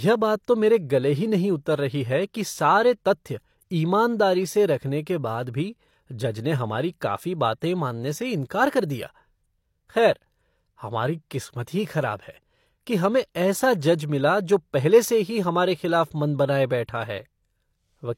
यह बात तो मेरे गले ही नहीं उतर रही है कि सारे तथ्य ईमानदारी से रखने के बाद भी, जज ने हमारी काफी बातें मानने से इनकार कर दिया। खैर, हमारी किस्मत ही खराब है कि हमें ऐसा जज मिला जो पहले से ही हमारे खिलाफ मन बनाए बैठा है।